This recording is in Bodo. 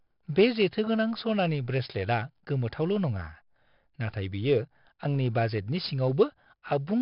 बे जेथोगोनां सनानि ब्रेसेलेटआ गोमोथावल' नङा, नाथाय बेयो आंनि बाजेटनि सिङावबो आबुङै